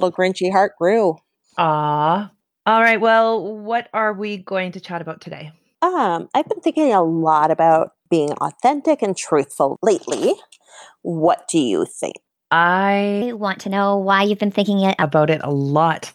little Grinchy heart grew. Ah. All right. Well, what are we going to chat about today? Um, I've been thinking a lot about being authentic and truthful lately. What do you think? I want to know why you've been thinking about it a lot